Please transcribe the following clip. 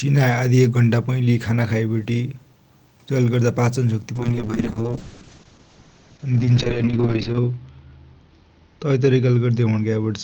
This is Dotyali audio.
सिनाहै आधि एक घण्टा पैली खाना खाइवटी, जैले गद्दा पाचन शक्ति बलियो भैराखौ, दिनचर्या निको होइझौ तै तरिकाले गद्यौ भुणिग्याचाही